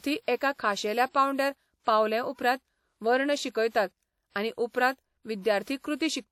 एका खाशेल्या पांवड्यार पावलेउपरांत वर्ण शिकयतात आनी उपरांत विद्यार्थी कृती शिकतात.